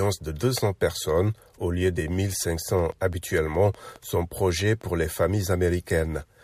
audience de 200 personnes, au lieu des 1500 habituellement, son projet pour les familles américaines.